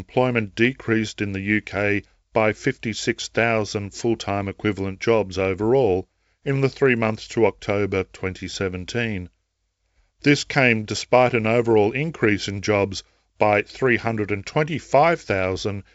employment decreased in the UK by 56,000 full time equivalent jobs overall in the three months to October 2017. This came despite an overall increase in jobs by 325,000